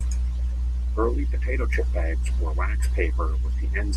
Early potato chip bags were wax paper with the ends